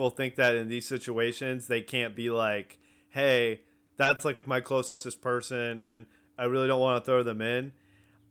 think that in these situations, they can't be like, hey, that's like my closest person. I really don't want to throw them in.